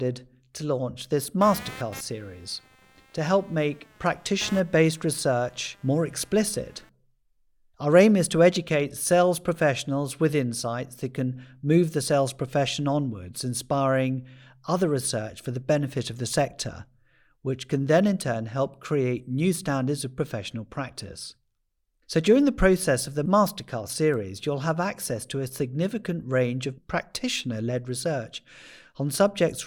to launch this Mastercast series to help make practitioner based research more explicit. Our aim is to educate sales professionals with insights that can move the sales profession onwards, inspiring other research for the benefit of the sector, which can then in turn help create new standards of professional practice. So, during the process of the Mastercast series, you'll have access to a significant range of practitioner led research on subjects